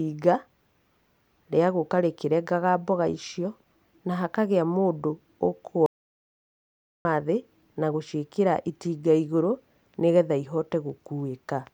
itinga, rĩa gũka rĩkĩrengaga mboga icio na hakagĩa mũndũ ũkwoya thĩ, na gũciĩkĩra itinga igũrũ, nĩgetha ihote gũkuĩka